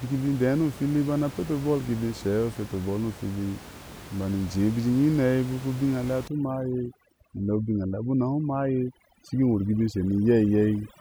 bik ime bin indé ni u fili abik a ni a peti u bol i kin indé ni ishɛ a fetio bol no u fili ni ime bani i je bik in jé nyi ni a aɛi bik u bin alea bik u tu nááɛ ime le u biri a lea bik u unabi umaaɛ ishi ki wur ki bi isher ni iye iyɛi